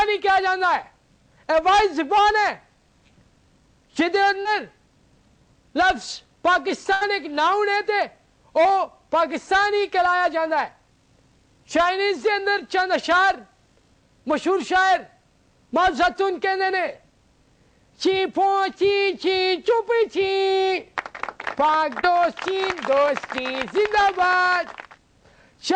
ਹੀ ਕਿਹਾ ਜਾਂਦਾ ਹੈ ਇਹ ਵਾਈਜ਼ ਜ਼ਬਾਨ ਹੈ ਜਿਹਦੇ ਅੰਦਰ ਲਫ਼ਜ਼ ਪਾਕਿਸਤਾਨ ਇੱਕ ਨਾਉਨ ਹੈ ਤੇ ਉਹ पाकिस्तानी कहलाया जाता है चाइनीज के अंदर चंद अशार मशहूर शायर 마사툰 깨내네 지포 지지 쭈비지 पाकिस्तान दोस्ती जिंदाबाद